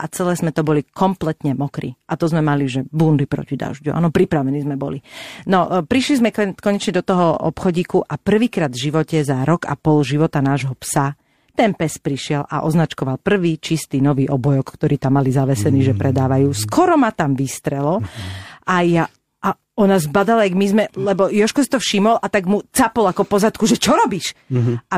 a celé sme to boli kompletne mokrí. A to sme mali, že bundy proti dažďu. Áno, pripravení sme boli. No, e, prišli sme konečne do toho obchodíku a prvýkrát v živote za rok a pol života nášho psa ten pes prišiel a označkoval prvý čistý nový obojok, ktorý tam mali zavesený, že mm. predávajú. Skoro ma tam vystrelo a ja a ona zbadala, jak my sme, lebo Joško si to všimol a tak mu capol ako pozadku, že čo robíš? Mm-hmm. A